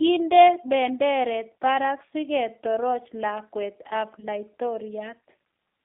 Kikinde benderet barak siketoroch lakwet ab laitoriat